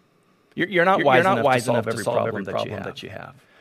You're, you're not wise enough to solve every problem that you have.